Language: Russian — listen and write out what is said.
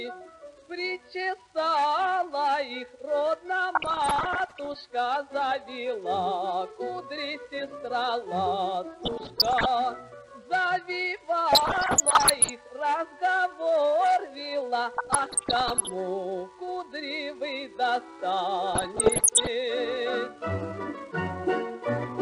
причесала их родна матушка, завела кудри сестра ластушка, завивала их разговор вела, Ах, кому кудри вы достанете?